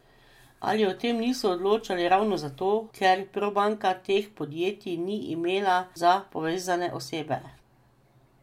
Ali o tem niso odločali ravno zato, ker Probanka teh podjetij ni imela za povezane osebe?